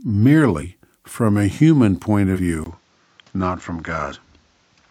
merely from a human point of view, not from God's.